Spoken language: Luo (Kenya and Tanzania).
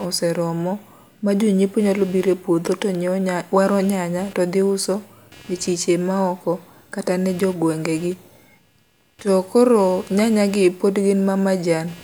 oseromo, ma jonyiepo nyalo biro e puodho to nyiewo nya waro nyanya to dhi uso e chiche ma oko kata ne jo gwenge gi. To koro nyanya gi pod gin ma majan,